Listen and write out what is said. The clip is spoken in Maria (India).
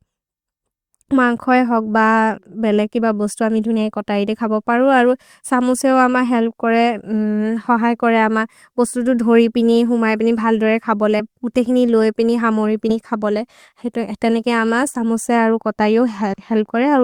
मन्खो ए होग्ब। भेले किबद बोस्तु अमि धुने कोतरि दे खौ परु। अरु समुसे हो अम हेल्प् कोरे। होहै कोरे अम बोस्तु तु धोरि बिनि। हुमए बिनि भल् धोरे खौ बोले। उते हिनि लोए बिनि। हमोरि बिनि खौ बोले। हेतो एह्त नेके अम समुसे अरु कोतरि हो हेल्प् कोरे।